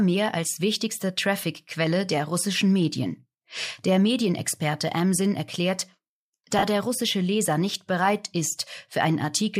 mehr als wichtigste Traffic-Quelle der russischen Medien. Der Medienexperte Amsin erklärt, da der russische Leser nicht bereit ist, für einen Artikel